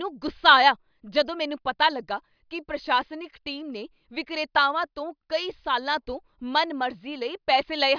ਗੁੱਸਾ ਆਇਆ ਜਦੋਂ ਮੈਨੂੰ ਪਤਾ ਲੱਗਾ ਕੀ ਪ੍ਰਸ਼ਾਸਨਿਕ ਟੀਮ ਨੇ ਵਿਕਰੇਤਾਵਾਂ ਤੋਂ ਕਈ ਸਾਲਾਂ ਤੋਂ ਮਨਮਰਜ਼ੀ ਲਈ ਪੈਸੇ ਲਏ